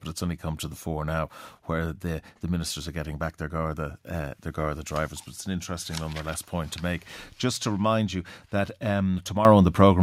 but it's only come to the for now, where the, the ministers are getting back their Garda, uh, their the drivers. But it's an interesting, nonetheless, point to make. Just to remind you that um, tomorrow on the programme,